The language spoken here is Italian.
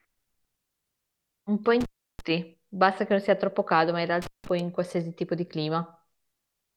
Un po' in tutti. Basta che non sia troppo caldo, ma in realtà po' in qualsiasi tipo di clima.